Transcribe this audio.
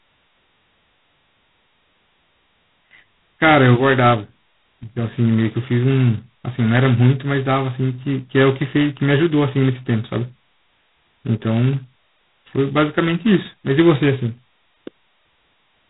cara, eu guardava. Então, assim, meio que eu fiz um, assim, não era muito, mas dava, assim, que, que é o que fez, que me ajudou, assim, nesse tempo, sabe? Então, foi basicamente isso. Mas e você, assim?